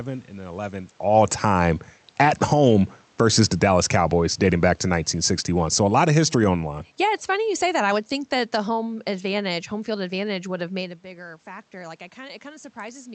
and 11 all time at home versus the Dallas Cowboys dating back to 1961. So a lot of history on the line. Yeah, it's funny you say that. I would think that the home advantage, home field advantage would have made a bigger factor. Like I kind of it kind of surprises me a little